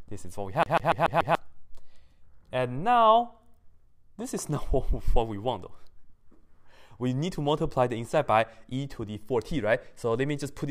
This is what we have. And now this is not what we want though. We need to multiply the inside by e to the 4t, right? So let me just put